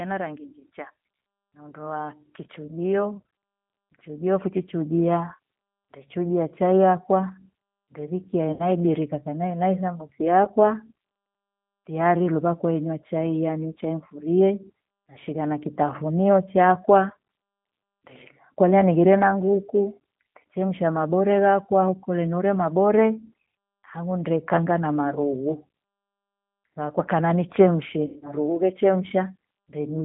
fana rangi ngicha niondoa kichujio, njojio fuchijia ndechuja chai yakwa ndeiwikia inai birika thana na ithamosi yakwa tiari luva kuinywa chai yaani chai niifurie na shigha na kitafunio chakwa. Kwelia nigheria na nguku nichemshie mabore yakwa, kole niore mabore handu ndieikaanga na marughu thakwananichemshie marughu wechemsha ndenywia